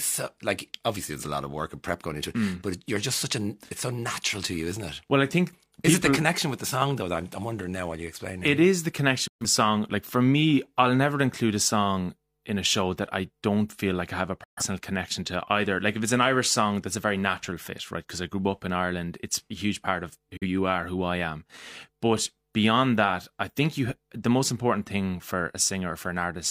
so like obviously there's a lot of work and prep going into it, mm. but you're just such a it's so natural to you, isn't it? Well, I think. People, is it the connection with the song though? I'm, I'm wondering now while you explain it. It is the connection the song. Like for me, I'll never include a song in a show that I don't feel like I have a personal connection to either. Like if it's an Irish song, that's a very natural fit, right? Because I grew up in Ireland. It's a huge part of who you are, who I am. But beyond that, I think you the most important thing for a singer, for an artist,